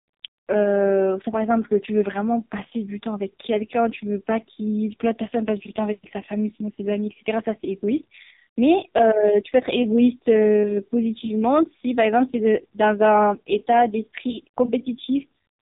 Euh, ou ça, par exemple, tu veux vraiment passer du temps avec quelqu'un. Tu veux pas qu'il, que l'autre personne passe du temps avec sa famille, sinon ses amis, etc. Ça, c'est égoïste. Mais euh, tu peux être égoïste euh, positivement si, par exemple, c'est de- dans un état d'esprit compétitif